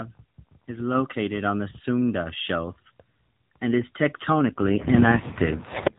is located on the Sunda shelf, and is tectonically inactive.